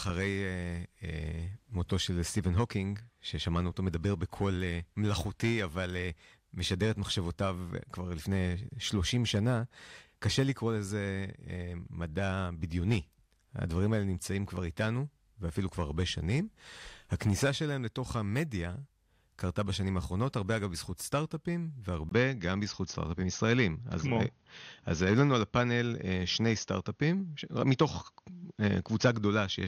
אחרי אה, אה, מותו של סטיבן הוקינג, ששמענו אותו מדבר בקול אה, מלאכותי, אבל אה, משדר את מחשבותיו אה, כבר לפני 30 שנה, קשה לקרוא לזה אה, מדע בדיוני. הדברים האלה נמצאים כבר איתנו, ואפילו כבר הרבה שנים. הכניסה שלהם לתוך המדיה קרתה בשנים האחרונות, הרבה אגב בזכות סטארט-אפים, והרבה גם בזכות סטארט-אפים ישראלים. אז, כמו? אה, אז היו לנו על הפאנל אה, שני סטארט-אפים, ש... אה, מתוך אה, קבוצה גדולה שיש